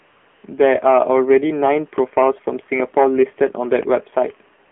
there are already nine profiles from Singapore listed on that website